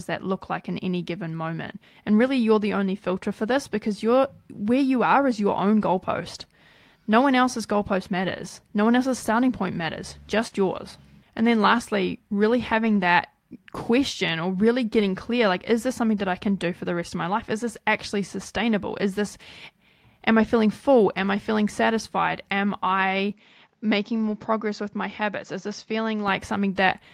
that look like in any given moment? And really, you're the only filter for this because you're where you are is your own goalpost. No one else's goalpost matters. No one else's starting point matters, just yours. And then lastly, really having that question or really getting clear like is this something that I can do for the rest of my life is this actually sustainable is this am I feeling full am I feeling satisfied am I making more progress with my habits is this feeling like something that